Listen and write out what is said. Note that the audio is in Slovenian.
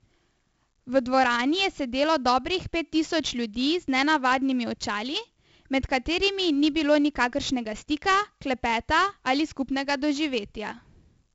V dvorani je sedelo dobrih pet tisoč ljudi z nenavadnimi očali, med katerimi ni bilo nikakršnega stika, klepeta ali skupnega doživetja.